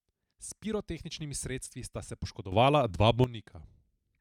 S pirotehničnimi sredstvi sta se poškodovala dva bolnika.